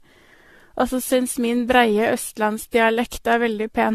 Og som syns min breie østlandsdialekt er veldig pen.